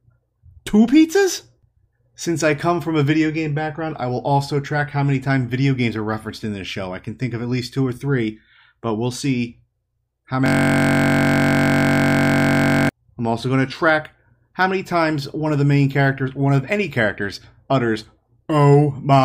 Two pizzas? Since I come from a video game background, I will also track how many times video games are referenced in this show. I can think of at least two or three, but we'll see how many I'm also going to track how many times one of the main characters, one of any characters, utters, Oh